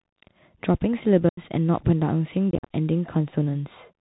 dropping syllables and not pronouncing their ending consonants